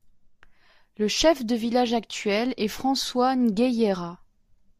Le Chef de village actuel est François Ngueyera.